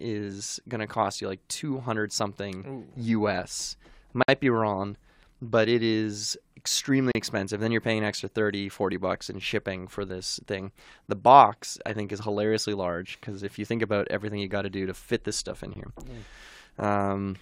is going to cost you like 200 something US. Might be wrong, but it is extremely expensive. Then you're paying extra 30, 40 bucks in shipping for this thing. The box, I think, is hilariously large because if you think about everything you got to do to fit this stuff in here. Mm. Um,